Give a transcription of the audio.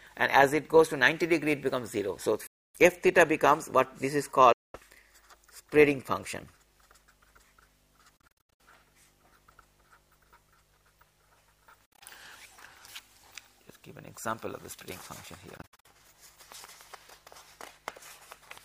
and as it goes to 90 degree it becomes 0. So, f theta becomes what this is called spreading function. Let's give an example of the spreading function here.